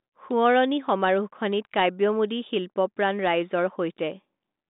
সোঁৱৰণি সমাৰোহখনিত কাব্যমোদী শিল্পপ্ৰাণ ৰাইজৰ সৈতে